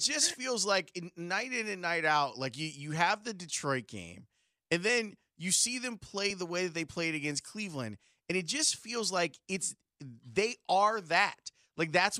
just feels like night in and night out, like you you have the Detroit game, and then you see them play the way that they played against Cleveland, and it just feels like it's they are that. Like that's